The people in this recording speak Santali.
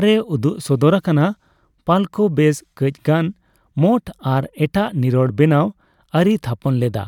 ᱩᱫᱩᱜ ᱥᱚᱫᱚᱨ ᱟᱠᱟᱱᱟ, ᱯᱟᱞᱠᱚ ᱵᱮᱥ ᱠᱟᱹᱪᱜᱟᱱ ᱢᱚᱴᱷ ᱟᱨ ᱮᱴᱟᱜ ᱱᱤᱨᱚᱲ ᱵᱮᱱᱟᱣ ᱟᱹᱨᱤᱭ ᱛᱷᱟᱯᱚᱱ ᱞᱮᱫᱟ